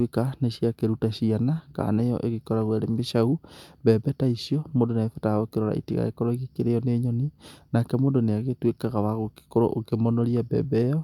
nĩ ciakĩruta ciana kana nĩyo ĩgĩkoragwo ĩrĩ mĩcau. Mbembe ta icio mũndũ nĩagĩbataraga gũkĩrora itigagĩkorwo ikĩrio ninyoni, nake mũndũ nĩ agĩtuĩkaga wa gũkorwo ũkĩmonoria mbembe ĩyo